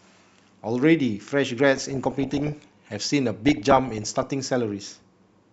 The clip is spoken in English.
already fresh grads in computing have seen a big jump in starting salaries